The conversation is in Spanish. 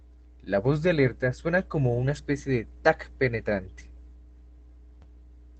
La voz de alerta suena como una especie de "tac" penetrante.